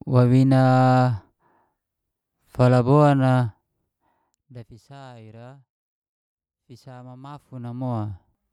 Wawina falabon na dafisa ira, fisa mamafun a mo